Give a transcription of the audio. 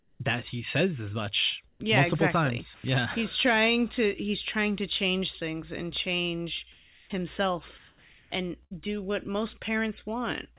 That he says as much yeah, multiple exactly. times. Yeah, he's trying to he's trying to change things and change himself and do what most parents want